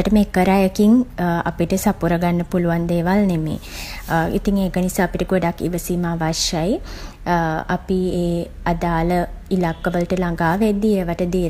එක රැයකින් අපිට සපුර ගන්න පුළුවන් දේවල් නෙමෙයි. ඉතින් ඒක නිසා අපිට ගොඩක් ඉවසීම අවශ්‍යයි අපි ඒ අදාළ ඉලක්ක වලට ළඟා වෙද්දි ඒවට